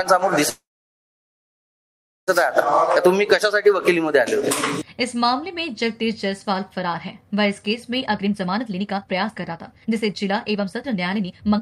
लोकांसमोर दिसत आहे आता तुम्ही कशासाठी वकिलीमध्ये आले होते इस मामले में जगदीश जायसवाल फरार है वह इस केस में अग्रिम जमानत लेने का प्रयास कर रहा था जिसे जिला एवं सत्र न्यायालय ने